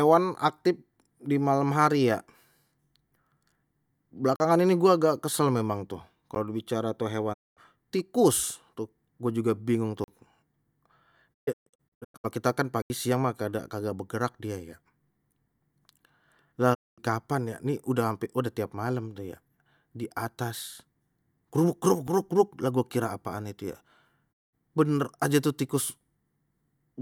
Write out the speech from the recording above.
Hewan aktif di malam hari ya, belakangan ini gua agak kesel memang tuh, kalau bicara tuh hewan tikus tuh gua juga bingung tuh, die lah kalau kita kan pagi siang mah nggak ada kagak begerak dia ya, lagi kapan ya, ni udah ampe kode tiap malam dah ya di atas, grubuk grubuk grubuk grubuk lah gua kira apaan itu ya, bener aja tuh tikus